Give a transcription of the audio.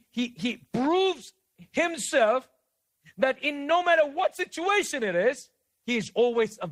he he proves himself that in no matter what situation it is, he is always